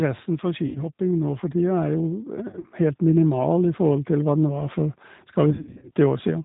Interessen for skihopping nå for tida er jo helt minimal i forhold til hva den var for skal vi si femti år sia.